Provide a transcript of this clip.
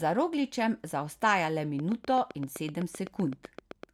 Za Rogličem zaostaja le minuto in sedem sekund.